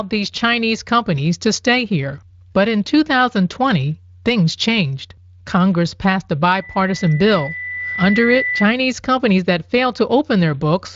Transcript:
these Chinese companies to stay here. But in 2020, things changed. Congress passed a bipartisan bill. Under it, Chinese companies that fail to open their books